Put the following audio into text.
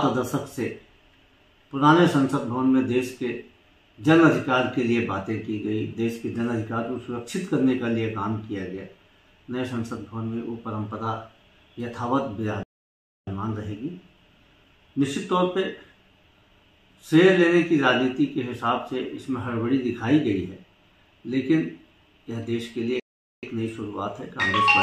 दशक से पुराने संसद भवन में देश के जन अधिकार के लिए बातें की गई देश के जन अधिकार को सुरक्षित करने का लिए काम किया गया नए संसद भवन में वो परंपरा यथावत विराजमान रहेगी निश्चित तौर पे श्रेय लेने की राजनीति के हिसाब से इसमें हड़बड़ी दिखाई गई है लेकिन यह देश के लिए एक नई शुरुआत है कांग्रेस